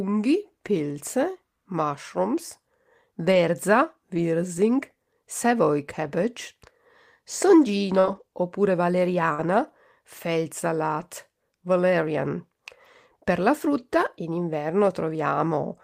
funghi, pilze, mushrooms, verza, wirsing, savoy cabbage, songino oppure valeriana, feldsalat, valerian. Per la frutta in inverno troviamo